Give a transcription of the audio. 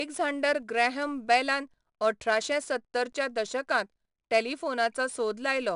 Alexander Graham बेलान अठराशें सत्तर च्या दशकांत टेलिफोनाचो सोद लायलो.